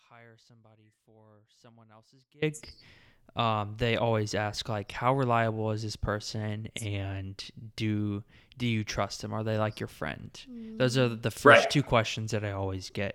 gig, um, they always ask like, "How reliable is this person?" and do do you trust them? Are they like your friend? Mm. Those are mm. the first right. two questions that I always get.